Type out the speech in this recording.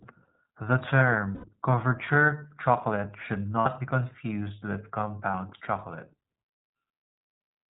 The term "couverture chocolate" should not be confused with compound chocolate.